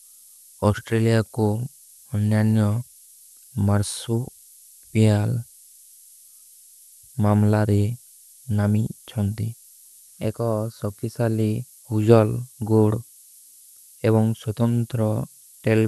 ଉସ୍ଟ୍ରେଲିଯା କୋ ହୁଞ୍ଯାନ୍ଯ ମର୍ଶୁ ପିଯାଲ। ମାମଲାରେ ନାମୀ ଚଂଦୀ ଏକ ସକ୍ଯିସାଲେ ହୁଜଲ ଗୋଡ ଏବଂଗ ସ୍ଵତନ୍ତ୍ର ଟେଲ।